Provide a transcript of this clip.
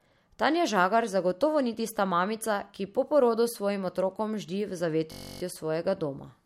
Tanja Žagar zagotovo ni tista mamica, ki po porodu s svojim otrokom ždi v zavetju svojega doma.